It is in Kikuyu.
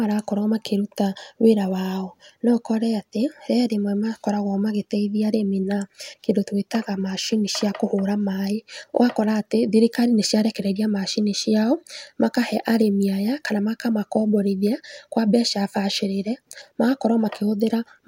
marakorwo makĩruta wĩra wao. Nokore atĩ he rĩmwe makoragwo magĩteithia arĩmi na kĩndũ twĩtaga macini cia kuhũra maaĩ, ũgakora atĩ thirikari nĩciarekereria macini ciao makahe arĩmi aya kana makamakomborithia kwa mbeca bacĩrĩre, magakorwo makĩhuthĩra